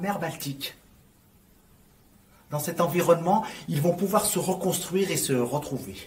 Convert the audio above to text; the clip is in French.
mer Baltique. Dans cet environnement, ils vont pouvoir se reconstruire et se retrouver.